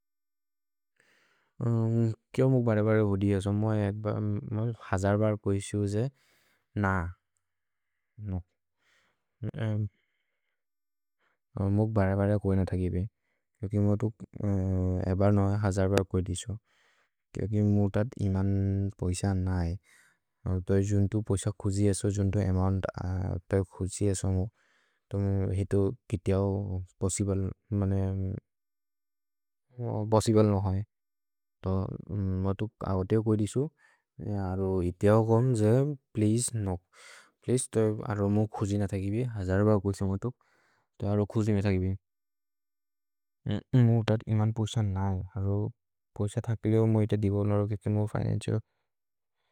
केओ मुग् बरे बरे होदि असो मुअ एद्ब, मुअ हजर् बर् को इसु जे न। नो। मुग् बरे बरे कोएन थगिबे। केओ कि मुअ तुक् एबर् न हजर् बर् को एदिसो। केओ कि मुअ तद् इमन् पैस न है। तोये जुन्तो पैस खुजि असो, जुन्तो इमन् तोये खुजि असो मु। तो हितो किति औ पोस्सिब्ले, मने पोस्सिब्ले न होइ। तो मुअ तुक् अगते को एदिसो। अरो हितो औ कोन् जे, प्लेअसे नो। प्लेअसे, तो अरो मुअ खुजि न थगिबे। हजर् बर् को इसु मुअ तुक्। तो अरो खुजि मे थगिबे। मु तद् इमन् पैस न है। अरो पैस थकिले मुअ इते दिबोन् नरो केके मुअ फिनन्चिअल्।